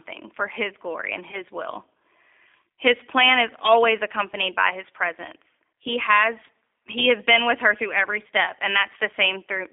something for his glory and his will. His plan is always accompanied by his presence. He has he has been with her through every step, and that's the same through,